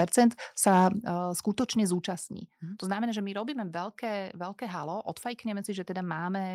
sa e, skutočne zúčastní. Mm. To znamená, že my robíme veľké, veľké halo, odfajkneme si, že teda máme